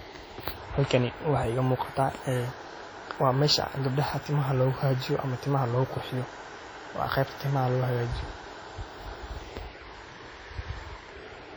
halkaani waaxa iga muqaata waa mesha gabdaaha timaaha lagu haagajiyo ama lagu qurxiiyo waa qeeb timaaha lo haagajiiyo